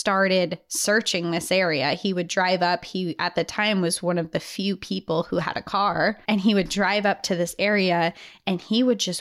started searching this area. He would drive up. He, at the time, was one of the few people who had a car and he would drive up to this area and he would just